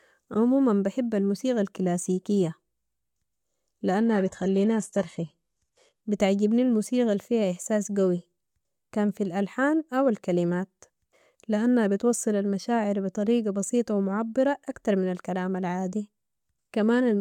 عموما بحب الموسيقى الكلاسيكية، لانها بتخلينا استرخي، بتعجبني الموسيقى الفيها احساس قوي، كان في الالحان او الكلمات، لانها بتوصل المشاعر بطريقة بسيطة و معبرة اكتر من الكلام العادي، كمان